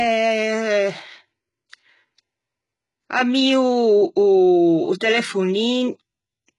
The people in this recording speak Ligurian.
ammio o telefonin